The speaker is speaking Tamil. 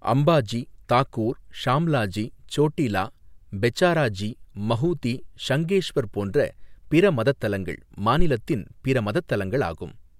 அம்பாஜி, தாகூர், ஷாம்லாஜி, சோட்டிலா, பெச்சாராஜி, மஹூதி, ஷங்கேஷ்வர் போன்ற பிற மதத் தலங்கள் மாநிலத்தின் பிற மதத் தலங்களாகும்.